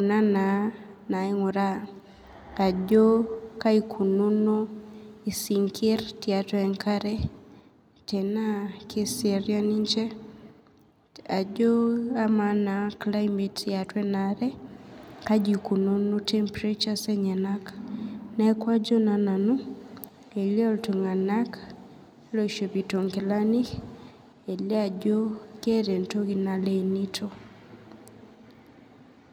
kuna na naingiraa ajo kaikunono sinkir tiatua enkare tanaa keseriani duo ama kaji ikununo temperatures enyenak najo na nanu elio ltunganak oishopoto nkilani elio ajo keeta entoki naleenito .